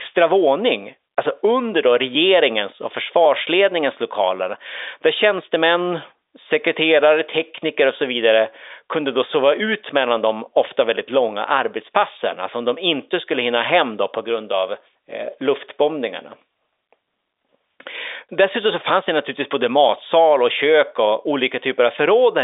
extra våning Alltså under då regeringens och försvarsledningens lokaler, där tjänstemän, sekreterare, tekniker och så vidare kunde då sova ut mellan de ofta väldigt långa arbetspassen, alltså om de inte skulle hinna hem då på grund av eh, luftbombningarna. Dessutom så fanns det naturligtvis både matsal och kök och olika typer av förråd där